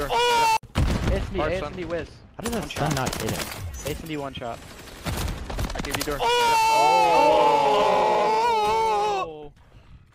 door. Oh! It's me, it's me, Wiz. How did that one stun shot. not hit him? It's one shot. I gave you door. Oh! oh!